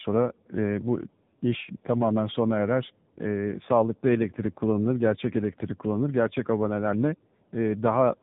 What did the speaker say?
sonra e, bu iş tamamen sona erer. E, sağlıklı elektrik kullanılır, gerçek elektrik kullanılır. Gerçek abonelerle daha